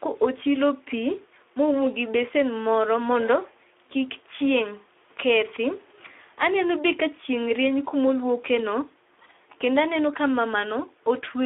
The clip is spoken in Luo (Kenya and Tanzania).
kochilo pi moum gi besen moro mondo kik chieng' kethi. Aneno be ka chieng' rieny kumoluokeno kendo aneno ka mamano otwe